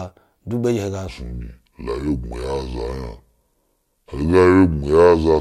du ɓe ɗye he ga snu nyi, la wye gbmiya e aza